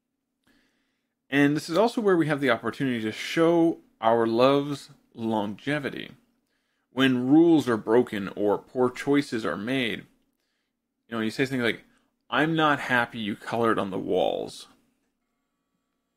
And this is also where we have the opportunity to show our love's longevity. When rules are broken or poor choices are made, you know, you say things like, I'm not happy you colored on the walls,